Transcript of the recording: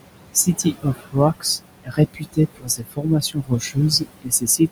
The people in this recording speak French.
City of Rocks est réputé pour ses formations rocheuses et ses sites